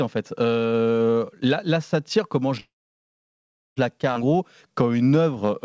en fait. Euh, la, satire, comment je la caractérise, gros, quand une œuvre